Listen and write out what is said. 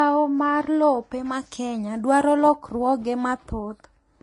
mar lope ma Kenya dwaro lokruoge mathoth